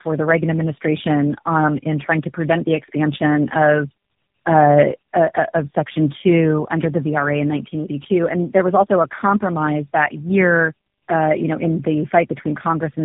for the Reagan administration um, in trying to prevent the expansion of uh, uh, uh of Section 2 under the VRA in 1982. And there was also a compromise that year, uh, you know, in the fight between Congress and